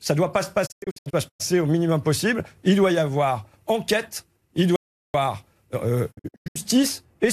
ça ne doit pas se passer ou ça doit se passer au minimum possible. Il doit y avoir enquête, il doit avoir euh, euh, justice et